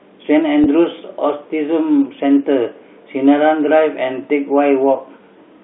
Saint Andrew's Austism Center Sinaran Drive and Teck Whye Walk